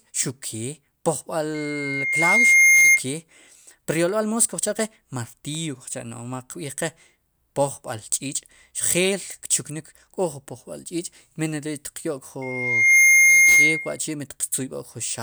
xuq kee pojb'al klaux xuqkee pur yolb'al moos kujcha'qe martillo kujcha' qb'iij qe pojb'al ch'ich' njeel kchuknik pojb'al ch'ich' mineri' tiqyo'k juche wa'chi' mitqtzuyb'ok jun